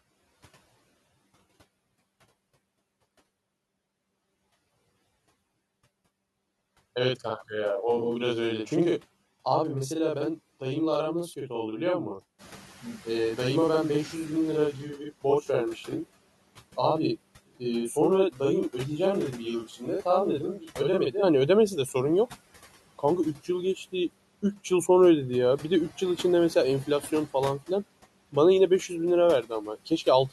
Evet kanka ya o, o biraz öyle. Çünkü abi mesela ben dayımla aram nasıl kötü oldu biliyor musun? Ee, dayıma ben 500 bin lira gibi bir borç vermiştim. Abi e, sonra dayım ödeyeceğim dedi bir yıl içinde. Tamam dedim. Bir ödemedi. Hani ödemesi de sorun yok. Kanka 3 yıl geçti. üç yıl sonra ödedi ya. Bir de 3 yıl içinde mesela enflasyon falan filan. Bana yine 500 bin lira verdi ama. Keşke altın